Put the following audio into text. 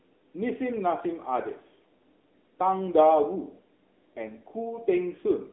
Nissim Nassim Adis Tang Da Wu and Khoo Teng Soon